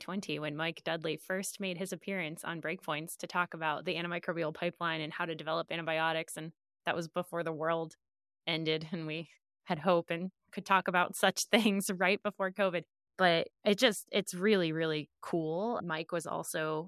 when Mike Dudley first made his appearance on Breakpoints to talk about the antimicrobial pipeline and how to develop antibiotics. And that was before the world ended and we had hope and could talk about such things right before COVID. But it just, it's really, really cool. Mike was also